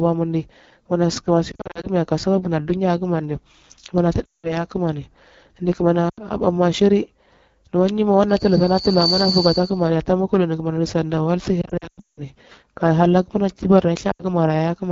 yabamanni kumani yasku masifaran asume'a kasagu bulan yandumi yan gumeya kasagubalan yandoni yan gumeyan dum kumani yatudane kumani ni kimani ya baniashiri diwanyi mowanatulo netulo muna foguwasa kumani yafamululu gi mu laysi khair ya kumani kai helloku nochibar yesshsyo gume ya kum